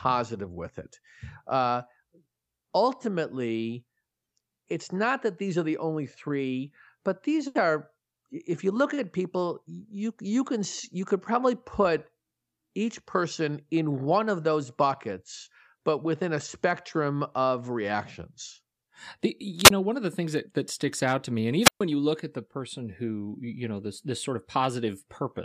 positive with it. Uh, ultimately, it's not that these are the only three, but these are. If you look at people, you you can you could probably put each person in one of those buckets, but within a spectrum of reactions. The, you know, one of the things that, that sticks out to me, and when you look at the person who, you know, this, this sort of positive purpose,